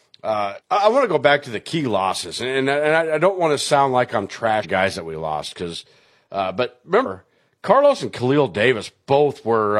Uh, I, I want to go back to the key losses, and and I, and I, don't want to sound like I'm trashing guys that we lost because, uh, but remember, Carlos and Khalil Davis both were